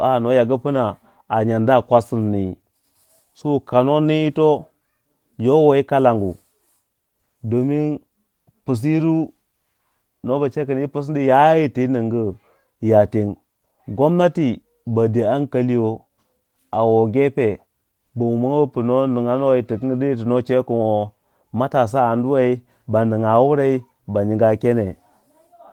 aa a nyan dani kwapsir ni so ka noning ito yowei yi kalangu domin psiyiriu no ba chekin yi pisni yayir ti ningu ya teng, gomnati ba de ankali yo a wo gefe ba wumongo pno ninganou yitikingi tino chewei kin wong matasa anuwai bani ga wurai ba nyinga kene